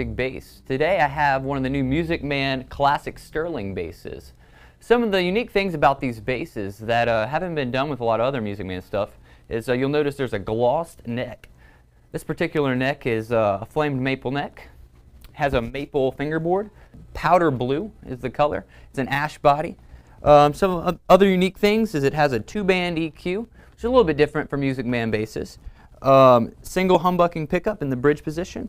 Bass. Today I have one of the new Music Man classic Sterling basses. Some of the unique things about these basses that uh, haven't been done with a lot of other Music Man stuff is uh, you'll notice there's a glossed neck. This particular neck is uh, a flamed maple neck, has a maple fingerboard, powder blue is the color, it's an ash body, um, some other unique things is it has a two-band EQ, which is a little bit different from Music Man basses. Um, single humbucking pickup in the bridge position.